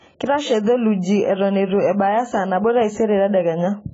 kitashe theluji eton etu ebaya saa nabo taisere tadekenya